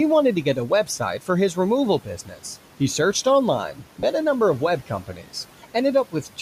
wanted to get a website for his removal business. He searched online, met a number of web companies, ended up with